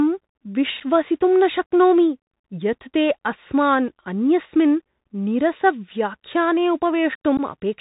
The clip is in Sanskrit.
विश्वसितुं न शक्नोमि यत् ते अस्मान् अन्यस्मिन् नीरसव्याख्याने उपवेष्टुम्